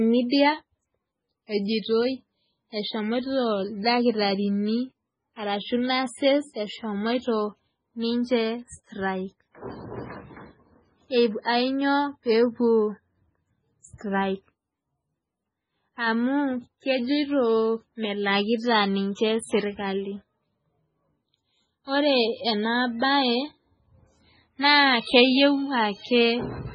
media ejoitoi eshomoito ildakitarini arashu nurses eshomoito ninche strike. Ainyoo pee epuo strike? Amu kejoito melakita ninche serikali. Ore ena bae naa keyou ake